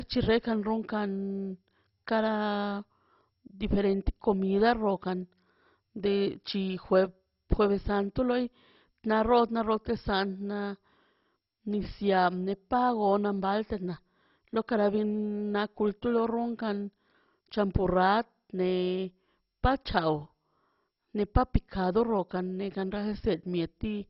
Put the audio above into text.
chirekan runkan kara diferente comida rokan de chi jueves santo loi na rot lete sant na nis yaa nep pagona baltena lokaran ben na kulto lo ron kan champurrad ne ppachaw nepa pikado do low kan regesed mieti